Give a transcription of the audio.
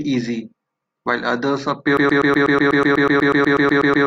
Easy", while others are purely